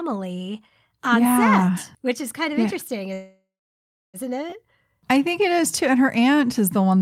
family on yeah. set, which is kind of yeah. interesting, isn't it? I think it is too. And her aunt is the one